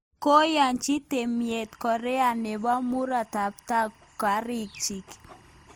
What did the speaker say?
Koyachi tyemet Korea nebo murotakatam kariik chiik